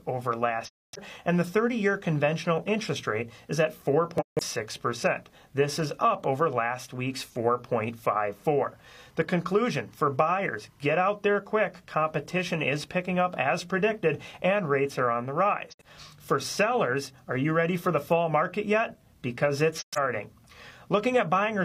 over last year, and the 30 year conventional interest rate is at 4.6%. This is up over last week's 4.54. The conclusion for buyers get out there quick, competition is picking up as predicted, and rates are on the rise. For sellers, are you ready for the fall market yet? Because it's starting. Looking at buying or